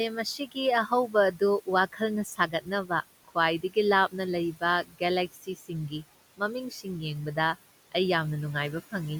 ꯑꯁꯤꯒꯤ ꯑꯍꯧꯕ ꯑꯗꯨ ꯋꯥꯈꯜꯅ ꯁꯥꯒꯠꯅꯕ ꯈ꯭ꯋꯥꯏꯗꯒꯤ ꯂꯥꯞꯅ ꯂꯩꯕ ꯒꯦꯂꯦꯛꯁꯤꯁꯤꯡꯒꯤ ꯃꯃꯤꯁꯤꯡ ꯌꯦꯡꯕꯗ ꯑꯩ ꯌꯥꯝꯅ ꯅꯨꯡꯉꯥꯏꯕ ꯐꯪꯏ꯫